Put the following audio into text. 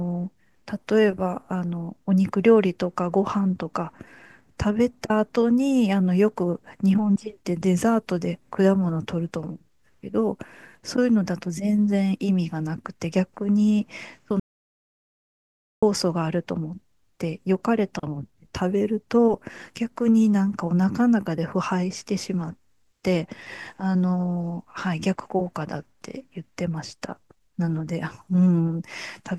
の例えばあのお肉料理とかご飯とか食べた後にあのよく日本人ってデザートで果物を取ると思うけどそういうのだと全然意味がなくて逆にそ酵素があると思って良かれと思って食べると逆になんかお腹の中で腐敗してしまって。あの、はい、逆効果だって言ってました。なので、あうん、食